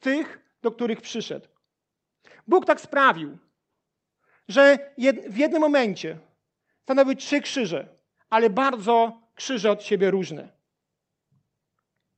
tych, do których przyszedł. Bóg tak sprawił, że w jednym momencie stanęły trzy krzyże, ale bardzo krzyże od siebie różne.